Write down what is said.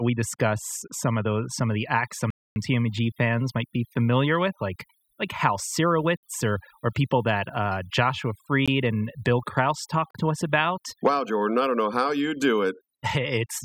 we discuss some of those some of the acts some TMG fans might be familiar with, like like Hal Sirowitz or or people that uh, Joshua Fried and Bill Krauss talk to us about. Wow, Jordan, I don't know how you do it. It's